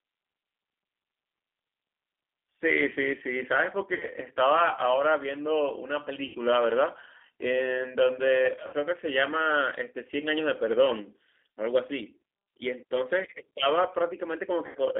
Sí, sí, sí. ¿Sabes? Porque estaba ahora viendo una película, ¿verdad? En donde creo que se llama este, cien años de perdón o algo así. Y entonces estaba prácticamente como que aco-